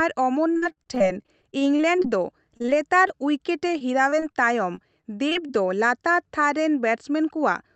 ᱟᱨ ᱚᱢᱚᱨᱱᱟᱛᱷ ᱴᱷᱮᱱ ᱤᱝᱞᱮᱱᱰ ᱫᱚ ᱞᱮᱛᱟᱲ ᱩᱭᱠᱮᱴᱼᱮ ᱦᱤᱨᱟᱹᱣ ᱮᱱ ᱛᱟᱭᱚᱢ ᱫᱮᱵ ᱫᱚ ᱞᱟᱛᱟᱨ ᱛᱷᱟᱨ ᱨᱮᱱ ᱵᱮᱴᱥᱢᱮᱱ ᱠᱩ ᱟᱜ